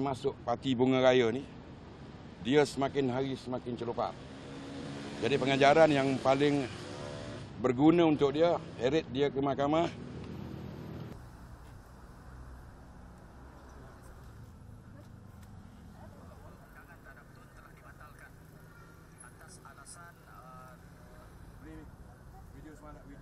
masuk parti bunga raya ni dia semakin hari semakin celupat jadi pengajaran yang paling berguna untuk dia heret dia ke mahkamah lah nak video